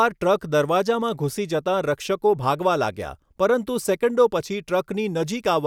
વાર ટ્રક દરવાજામાં ઘૂસી જતાં રક્ષકો ભાગવા લાગ્યા, પરંતુ સેકન્ડો પછી ટ્રકની નજીક આવવા